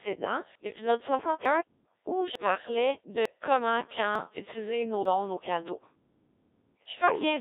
précédent, l'épisode 61 où je parlais de comment, quand utiliser nos dons, nos cadeaux. Je fais un lien